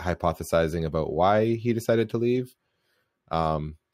hypothesizing about why he decided to leave. Um,